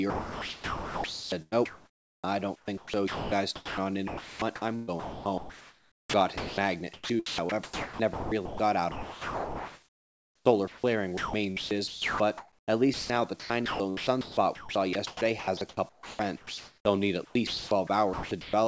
Earth in his peripherals and said, Nope, I don't think so. You guys turn on in if you want. I'm going home. Forgot his magnet shoes, however, and never really got out of the corona. Solar flaring remains dismal, but at least now the tiny lone sunspot we saw yesterday has a couple friends. They'll need at least 12 hours to develop,